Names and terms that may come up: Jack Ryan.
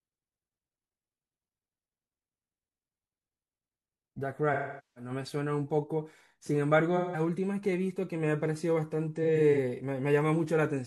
Jack Ryan. me suena un poco. Sin embargo, últimas que he visto que me ha parecido bastante, me, me llama mucho la